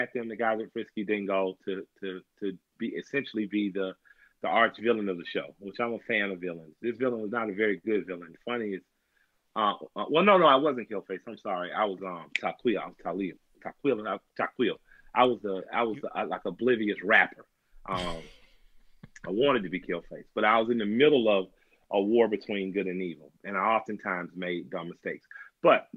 and the guys at Frisky Dingo to to to be essentially be the the arch villain of the show, which I'm a fan of villains. This villain was not a very good villain. Funny is um, uh, well, no, no, I wasn't Killface. I'm sorry. I was um Taqu'il. I was Talib. Taqu'il. Taqu'il. I was I was like oblivious rapper. Um, I wanted to be Killface, but I was in the middle of a war between good and evil, and I oftentimes made dumb mistakes. But